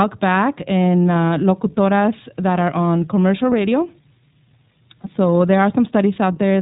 talk back and uh, locutoras that are on commercial radio. So, there are some studies out there